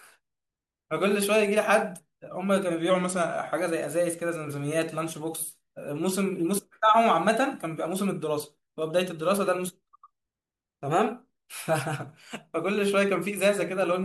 فكل شويه يجي لي حد هم كانوا بيبيعوا مثلا حاجه زي ازايز كده زمزميات لانش بوكس الموسم الموسم بتاعهم عامه كان بيبقى موسم الدراسه هو بدايه الدراسه ده الموسم تمام ف... فكل شويه كان في ازازه كده